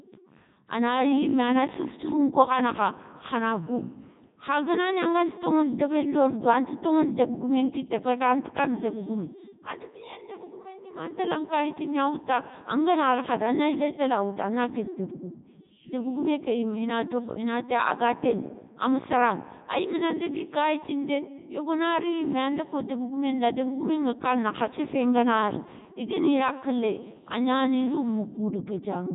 kitou. Ana yimé ana séff sirou nko kha nakha khana gomou. Kha ganagni anganti toŋono débé lordou, anti toŋono débégoumé nkité, passkanti kana débégoumé, anti kignéné débégoumé gnimé, antéla nkayiti gna woutou ta, angana ri khadi ana yilé téla woutou ana kini débégoumé, débégoumé ké yimé, ina dokho, inati aga télé, ama saraŋa, ayimé nan ndégui kayiti ndéni, yogonari yimé anda ko débégoumé nda, débégoumé ŋa kana kha séffé ngana ri, igani rakhé léy, agnani romou kouda gadiaŋé